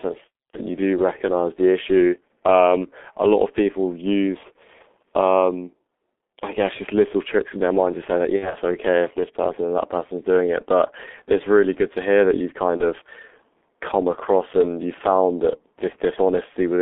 sense that you do recognize the issue. Um, a lot of people use, um, I guess, just little tricks in their mind to say that, yeah, it's okay if this person and that person's doing it. But it's really good to hear that you've kind of come across and you found that this dishonesty within